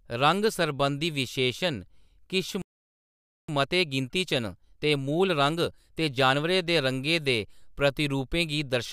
रंग-सरबंधी विशेषण किश मते गिनती च न ते मूल रंग ते जानवरें दे रंगें दे प्रतिरूपें गी